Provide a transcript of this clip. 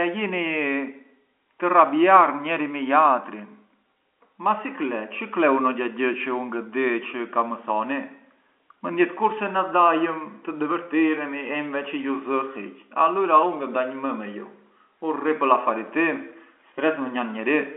jini të rabjarm njeri me jatrin, ma si kle, çë kleu ndo gjagje çë u ngë di çë ka më thoni? Mënd jet kurrë se na dajëm të divërtiremi e inveci ju zëhij? Alura u ngë danj më me ju, u rri pë l’afari tim thërresh ndo njatr njeri